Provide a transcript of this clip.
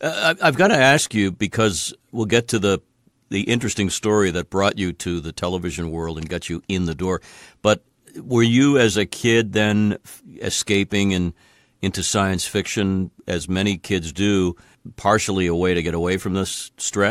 Uh, I've got to ask you because we'll get to the the interesting story that brought you to the television world and got you in the door. But were you as a kid then escaping and into science fiction as many kids do, partially a way to get away from this stress